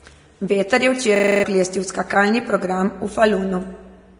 Veter je včeraj oklestil skakalni program v Falunu.